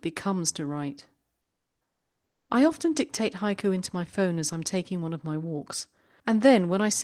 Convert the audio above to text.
becomes to write. I often dictate haiku into my phone as I'm taking one of my walks, and then when I sit